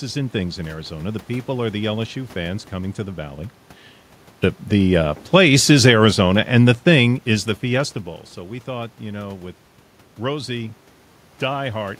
and things in Arizona. The people are the LSU fans coming to the valley the the uh, place is Arizona, and the thing is the Fiesta Bowl. So we thought, you know, with Rosie diehard,